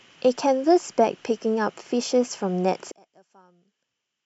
A canvas bag picking up fishes from nets at A farm